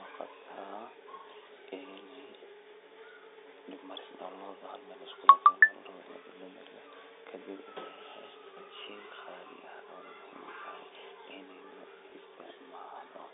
looqabta ini dibmarinta loodha hal meel liskulakeeno larabo in dib lamariyo kadib shey qaali ah oona muhiim utahay ini laisticmaalo.